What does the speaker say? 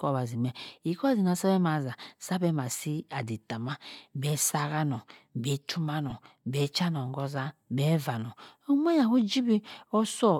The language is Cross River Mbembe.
zikowazi meh ikowazi ka beh amah za sa beh ama si addi tama beh saha anong beh tuma anong bhe cha anong ko ozam beh vah anong onong manya ho jiwi oson